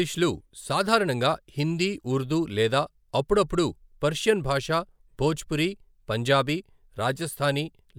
బందిష్లు సాధారణంగా హిందీ ఉర్దూ లేదా అప్పుడప్పుడు పెర్షియన్ భాష, భోజ్పురి, పంజాబీ, రాజస్థానీ